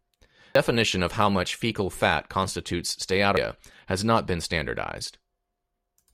definition of how much fecal fat constitutes steatorrhea has not been standardized.